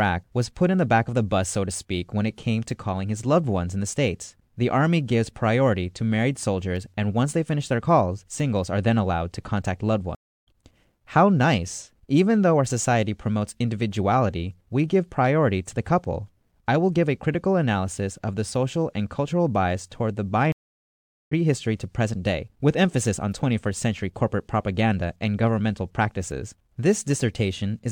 Iraq was put in the back of the bus, so to speak, when it came to calling his loved ones in the States. The Army gives priority to married soldiers, and once they finish their calls, singles are then allowed to contact loved ones. How nice! Even though our society promotes individuality, we give priority to the couple. I will give a critical analysis of the social and cultural bias toward the binary prehistory to present day, with emphasis on 21st century corporate propaganda and governmental practices. This dissertation is